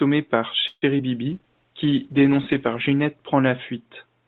assommé par Chéri-Bibi qui, dénoncé par Ginette, prend la fuite.